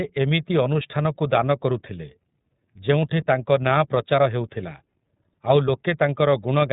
ଏମିତି ଅନୁଷ୍ଠାନକୁ ଦାନ କରୁଥିଲେ, ଯେଉଁଠି ତାଙ୍କ ନାଁ ପ୍ରଚାର ହେଉଥିଲା, ଆଉ ଲୋକେ ତାଙ୍କର ଗୁଣଗାନ